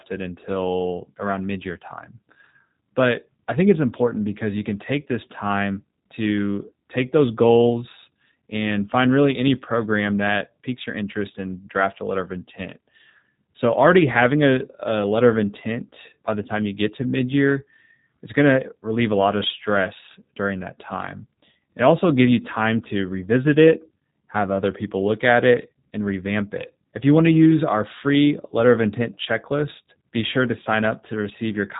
until around mid year time. But I think it's important because you can take this time to take those goals and find really any program that piques your interest and draft a letter of intent. So, already having a, a letter of intent by the time you get to mid year is going to relieve a lot of stress during that time. It also give you time to revisit it, have other people look at it, and revamp it. If you want to use our free letter of intent checklist, be sure to sign up to receive your